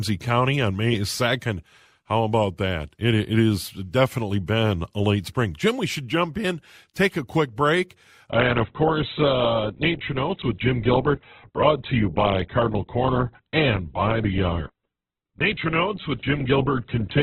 County on May 2nd. How about that? It, it has definitely been a late spring. Jim, we should jump in, take a quick break. And of course, uh, Nature Notes with Jim Gilbert, brought to you by Cardinal Corner and by the Yard. Nature Notes with Jim Gilbert continues.